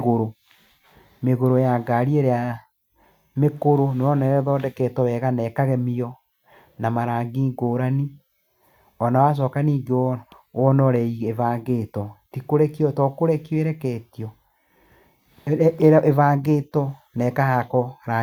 mĩgũrũ, mĩgũrũ ya ngari ĩrĩa mĩkũrũ, nĩ ũrona ũrĩa ĩthondeketwo wega, na ĩkagemio na marangi ngũrani, ona wacoka ningĩ wo wona ũrĩa ĩgĩ ĩbangĩtwo, tikũrekio tokũrekio ĩreketio ĩĩ ĩbangĩtwo na ĩkahakwo